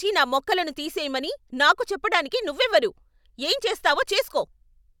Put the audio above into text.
నా మొక్కలను తీసేయమని నాకు చెప్పడానికి నువ్వెవరు? ఏం చేస్తావో చేసుకో?